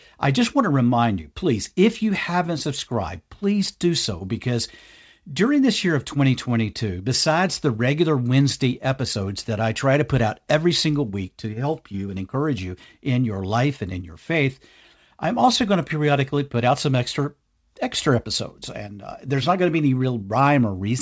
I just want to remind you, please, if you haven't subscribed, please do so because during this year of 2022, besides the regular Wednesday episodes that I try to put out every single week to help you and encourage you in your life and in your faith, I'm also going to periodically put out some extra extra episodes. And uh, there's not going to be any real rhyme or reason